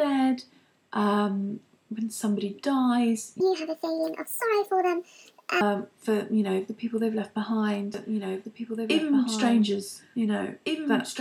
dead. Um, when somebody dies, you have a feeling of sorrow for them um, for you know the people they've left behind, even strangers. You know that's